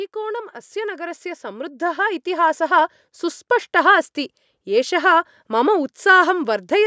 प्रतिकोणम् अस्य नगरस्य समृद्धः इतिहासः सुस्पष्टः अस्ति, एषः मम उत्साहं वर्धयति